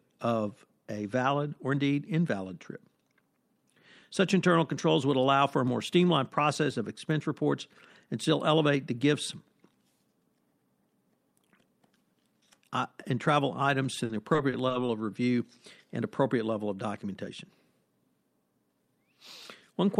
of a valid or indeed invalid trip. Such internal controls would allow for a more streamlined process of expense reports and still elevate the gifts uh, and travel items to the appropriate level of review and appropriate level of documentation. One